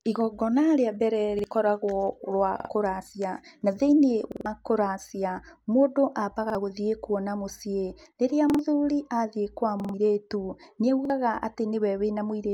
Igongona rĩa mbere rĩkoragwo rwa kũracia, na thĩinĩ wa kĩracia, mũndũ ambaga gũthiĩ kũona mũciĩ. Rĩrĩa mũthuri athiĩ kwa mũirĩtu, nĩaugaga atĩ nĩwe wĩna mũirĩtu